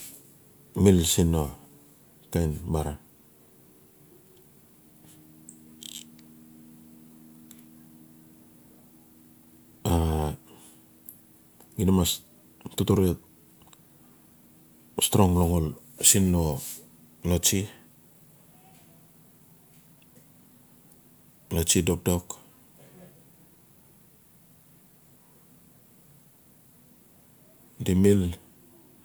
Mil siin no kain marang a xida mas totore strong long ol siin no tsi, no tsi dokdok di mi